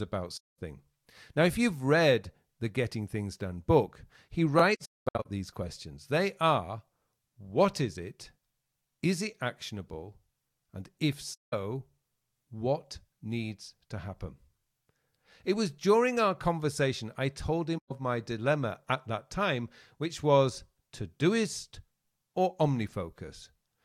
about something. Now, if you've read the Getting Things Done book, he writes about these questions. They are what is it? Is it actionable? And if so, what needs to happen? It was during our conversation I told him of my dilemma at that time, which was Todoist or Omnifocus.